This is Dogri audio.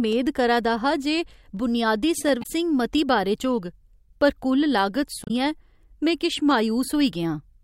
मेद करा दा हा जे बुनियादी सर्विसिंग मती बारे च होग, पर कुल लागत सुनियै में किश मायूस होई गेआ आं।